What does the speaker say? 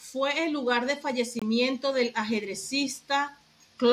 Fue el lugar de fallecimiento del ajedrecista